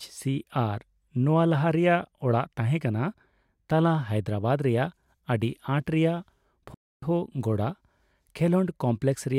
ᱮᱭᱤᱪᱹᱥᱤᱹᱮᱨᱼᱱᱚᱣᱟ ᱞᱟᱦᱟ ᱨᱮᱭᱟᱜ ᱚᱲᱟᱜ ᱛᱟᱦᱮᱸ ᱠᱟᱱᱟ ᱛᱟᱞᱟ ᱦᱟᱭᱫᱨᱟᱵᱟᱫ ᱨᱮᱭᱟᱜ ᱟᱰᱤ ᱟᱸᱴ ᱨᱮᱭᱟᱜ ᱯᱷᱚᱛᱮᱦᱚ ᱜᱚᱰᱟ ᱠᱷᱮᱞᱚᱸᱰ ᱠᱚᱢᱯᱞᱮᱠᱥ